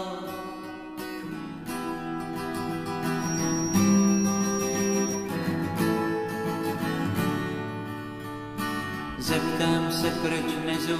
Zeptám se, proč